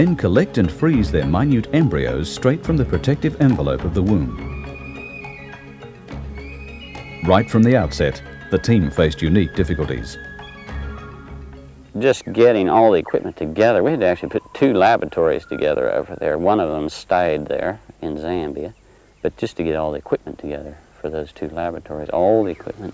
then collect and freeze their minute embryos straight from the protective envelope of the womb. Right from the outset, the team faced unique difficulties just getting all the equipment together, we had to actually put two laboratories together over there. One of them stayed there in Zambia, but just to get all the equipment together for those two laboratories, all the equipment